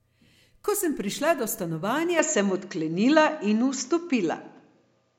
Ko sem prišla do stanovanja, sem odklenila in vstopila.